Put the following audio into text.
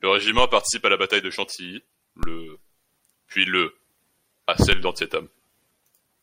Le régiment participe à la bataille de Chantilly le puis le à celle d'Antietam.